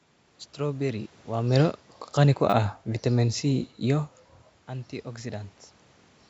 Strawberry: Waa midho qani ku ah fitamiin C iyo antioxidants.